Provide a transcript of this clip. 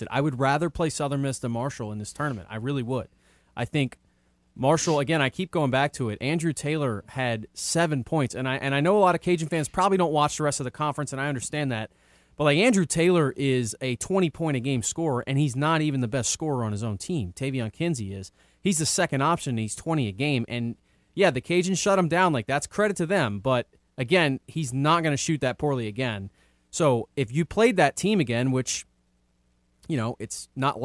I would rather play Southern Miss than Marshall in this tournament. I really would. I think Marshall again. I keep going back to it. Andrew Taylor had seven points, and I and I know a lot of Cajun fans probably don't watch the rest of the conference, and I understand that. But like Andrew Taylor is a 20 point a game scorer, and he's not even the best scorer on his own team. Taevion Kinsey is. He's the second option. he's 20 a game, and yeah, the Cajuns shut him down. Like that's credit to them, but again, he's not going to shoot that poorly again. So if you played that team again, which you know it's not